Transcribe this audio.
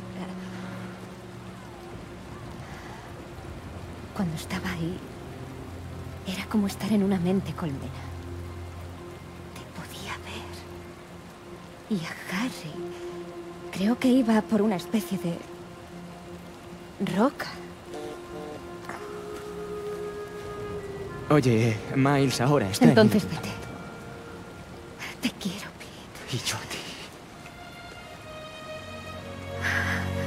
Vida. Cuando estaba ahí, era como estar en una mente colmena. y a Harry. Creo que iba por una especie de... roca. Oye, Miles ahora está... Entonces en vete. Te quiero, Pete. Y yo a ti.